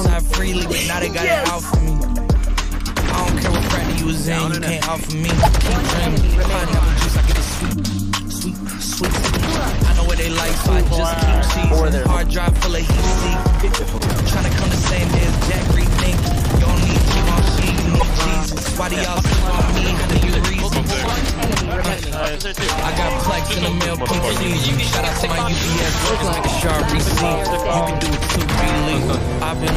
outside freely, but now they got yes. it out for me. I don't care what fraternity you was in, you can't out for me. Keep dreaming, too. I got flex in the mail, come see you. Shout out to my UPS workers, make sure I receive. You can do it too, be legal. I've been